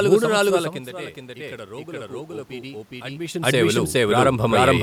మూడు నాలుగు సంవత్సరాల కిందటే ఇక్కడ రోగులకు ఒపిడి, అడ్మిషన్ సేవలు ప్రారంభమయ్యాయి.